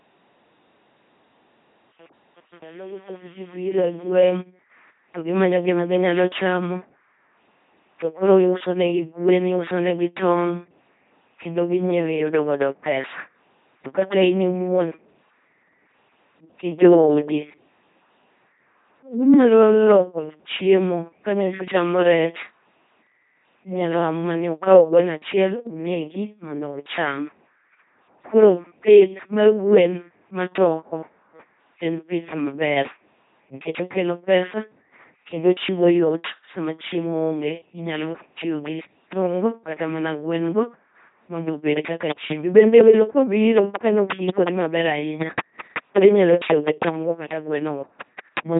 uso gi ne ji. Nikech ndalo go thoth ji biro e gweng' to gimanyo gima ginyalo chamo. To koro iuso ne gi gwen iuso ne gi tong'. Kendo ginyiew iyudo godo pesa. To kata in iwuon gi jooidi, unyalo loko chiemo. Ka nyocha uchamo rech unyalo amua ni ukaw gweno achiel unegi mondo ucham. Koro pith mar gwen matoko en pith maber nikech okelo pesa kendo ochiwo yot sama chiemo onge. Inyalo tiyo gi tong'go kata mana gwen go mondo obed kaka chiembi. Bende welo kobiro kane ok ikori maber ahinya pod inyalo tiyo gi tong' go kata gweno go mondo